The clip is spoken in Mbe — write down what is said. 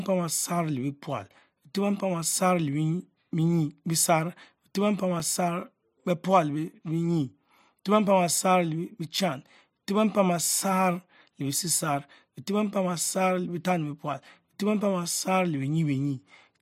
bee-sawr lepepual, Befep bepam be-sam le benyie, Betep bepan be-son le bechan, Betep bepam besarr le betanubepual, Betep bepam besarr le benyiebenyie,